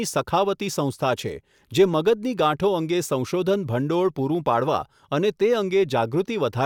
સખાવતી સંસ્થા છે જે મગજની ગાંઠો અંગે સંશોધન ભંડોળ પૂરું પાડવા અને તે અંગે જાગૃતિ